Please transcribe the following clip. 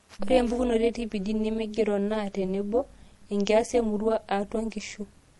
Ore impukunot e TPD nemeigero naa tenebo, enkias emurua eatua nkishu